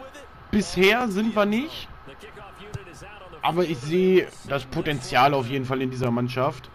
bisher sind wir nicht. Aber ich sehe das Potenzial auf jeden Fall in dieser Mannschaft.